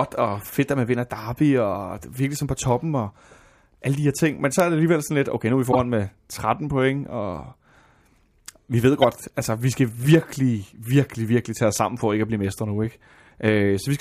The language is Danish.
godt, og fedt, at man vinder Derby, og virkelig som på toppen, og alle de her ting. Men så er det alligevel sådan lidt, okay, nu er vi foran med 13 point, og vi ved godt, altså, vi skal virkelig, virkelig, virkelig tage os sammen for ikke at blive mestre nu, ikke? Øh, så vi skal